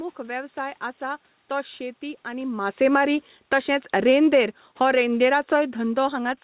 प्रमूख वेवसाय आसा तो शेती आनी मासेमारी तशेंच रेंदेर हो रेंदेराचोय धंदो हांगां चालू